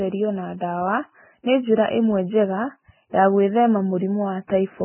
gũtherio na ndawa nĩ njĩra ĩmwe njega ya gwĩthema mũrimũ wa typhoid.